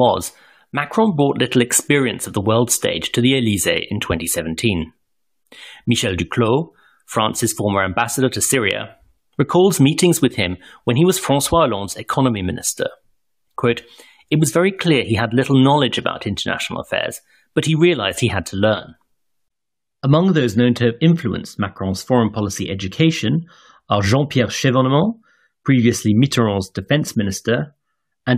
was, Macron brought little experience of the world stage to the Elysee in 2017. Michel Duclos, France's former ambassador to Syria, recalls meetings with him when he was Francois Hollande's economy minister. Quote, it was very clear he had little knowledge about international affairs, but he realized he had to learn. Among those known to have influenced Macron's foreign policy education are Jean Pierre Chevènement, previously Mitterrand's defense minister, and